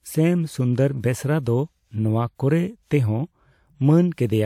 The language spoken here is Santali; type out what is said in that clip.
ᱥᱭᱟᱢ ᱥᱩᱱᱫᱚᱨ ᱵᱮᱥᱨᱟ ᱫᱚ ᱱᱚᱣᱟ ᱠᱚᱨᱮ ᱛᱮ ᱦᱚᱸ ᱢᱟᱹᱱ ᱠᱟᱫᱮᱭᱟ